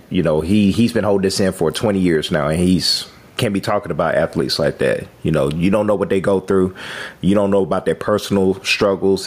you know he he's been holding this in for 20 years now and he's can't be talking about athletes like that you know you don't know what they go through you don't know about their personal struggles